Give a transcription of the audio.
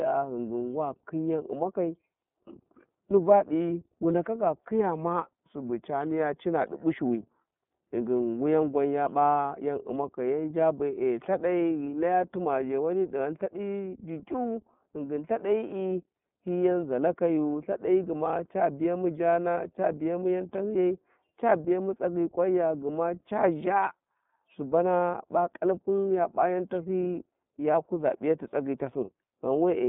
ghingin Wakhin yan umskai ni Valthi wundaks ga khijs ma suby cani ya cing di bushisui, ghingin wuyon gwin ya p'a yan uimaai Jan zua bé'e Ithadai ghi gys temp The wali dighan Ithadi jiju ghingin Ithadayi'i the yan zalakayu lthayı a biyami jaans biyamy gma yan tahyıyai ca biyami tsagyi kwanya. gma ca zha subang kalpun p'a yan tahyiyi ya kuza piyah tsagyi tasin ghan we`e